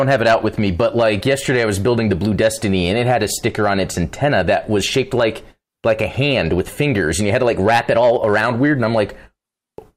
have it out with me, but like yesterday, I was building the Blue Destiny, and it had a sticker on its antenna that was shaped like like a hand with fingers, and you had to like wrap it all around weird. And I'm like,